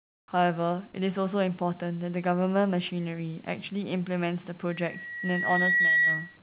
however it is also important that the government machinery actually implements the projects in an honest manner